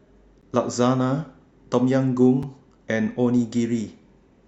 Lasagna Tom Yam Goong and Onigiri